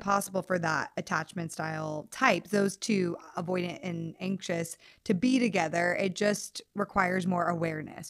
impossible for that attachment style type, those two avoidant and anxious, to be together. It just requires more awareness,